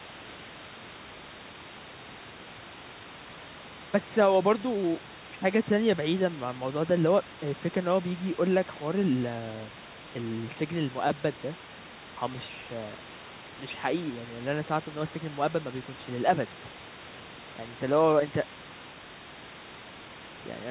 بس هو برضو حاجه تانية بعيده عن الموضوع ده اللي هو الفكره ان هو بيجي يقول لك حوار ال- السجن المؤبد ده هو مش مش حقيقي يعني اللي انا سمعته ان هو السجن المؤبد ما بيكونش للابد يعني انت لو انت يعني